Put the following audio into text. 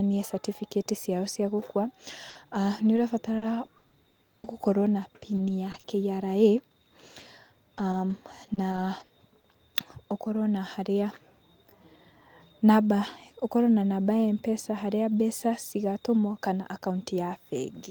wonanie certificate ciao cia gũkua. Nĩũrabatara gũkorwo na pini ya K.R.A na ũkorwo na harĩa namba, ũkorwo na namba ya M-PESA harĩa mbeca cigatũmwo kana account ya bengi.